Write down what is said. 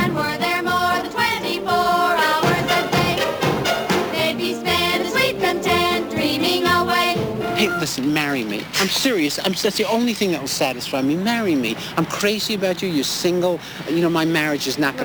were there more than 24 hours a day, they'd be sweet content, dreaming away. Hey, listen, marry me. I'm serious. I'm, that's the only thing that will satisfy me. Marry me. I'm crazy about you. You're single. You know, my marriage is not going